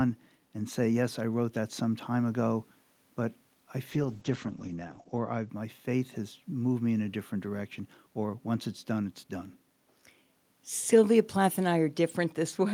and say, Yes, I wrote that some time ago, but I feel differently now, or my faith has moved me in a different direction, or once it's done, it's done. Sylvia Plath and I are different this way.